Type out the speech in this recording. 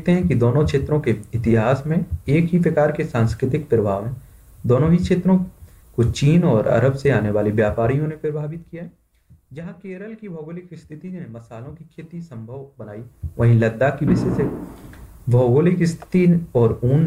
हैं कि दोनों क्षेत्रों के इतिहास में एक ही प्रकार के सांस्कृतिक प्रभाव हैं दोनों ही क्षेत्रों को चीन और अरब से आने वाले व्यापारियों ने प्रभावित किया है जहाँ केरल की भौगोलिक स्थिति ने मसालों की खेती संभव बनाई वहीं लद्दाख की विशेष भौगोलिक स्थिति और ऊन